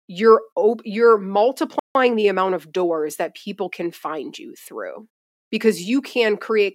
you're op- you're multiplying the amount of doors that people can find you through because you can create